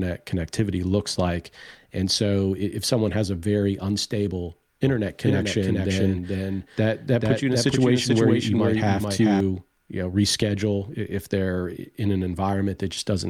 internet connectivity looks like. And so if someone has a very unstable internet connection, then that that puts you in a situation where you might have to you know reschedule if they're in an environment that just doesn't